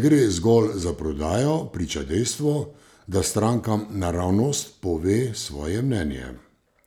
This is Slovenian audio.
gre zgolj za prodajo, priča dejstvo, da strankam naravnost pove svoje mnenje.